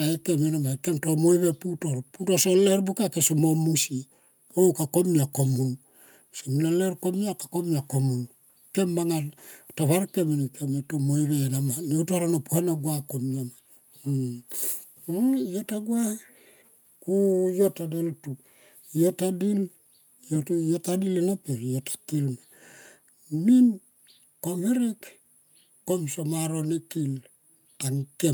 kem anga ta var kem komia ma. Yo ta gua yo ta del yo ta del ena yo ta kil ena ma kom herek kom soma ro ne kil ang kem